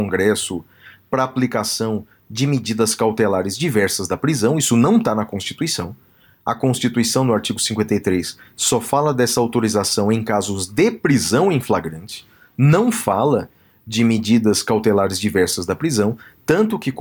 Congresso para aplicação de medidas cautelares diversas da prisão, isso não está na Constituição. A Constituição, no artigo 53, só fala dessa autorização em casos de prisão em flagrante, não fala de medidas cautelares diversas da prisão, tanto que,